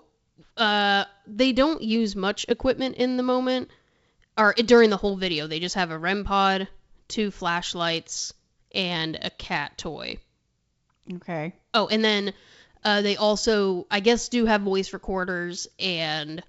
uh, they don't use much equipment in the moment or during the whole video. They just have a REM pod two flashlights, and a cat toy. Okay. Oh, and then uh, they also, I guess, do have voice recorders and